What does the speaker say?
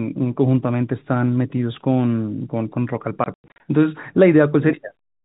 mm, conjuntamente están metidos con, con, con Rock al Parque. Entonces, la idea, ¿cuál sería?